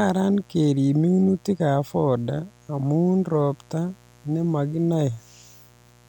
Kararan keriib minutikab fodder amu robta nemakinae